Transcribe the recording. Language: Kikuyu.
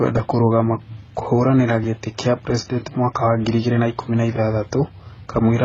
kwanda kurugama kuhuranira giti kia president mwaka wa 2016, kamwira